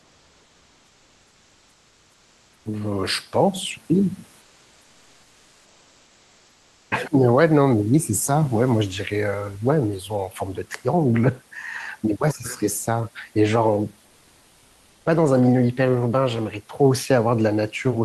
Euh, je pense, oui. Mais ouais, non, mais oui, c'est ça. Ouais, moi, je dirais, euh, ouais, maison en forme de triangle. Mais ouais, ce serait ça. Et genre, pas dans un milieu hyper urbain, j'aimerais trop aussi avoir de la nature